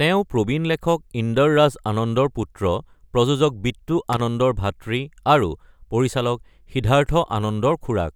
তেওঁ প্ৰবীণ লেখক ইন্দৰ ৰাজ আনন্দৰ পুত্ৰ, প্ৰযোজক বিট্টু আনন্দৰ ভাতৃ আৰু পৰিচালক সিদ্ধাৰ্থ আনন্দৰ খুৰাক।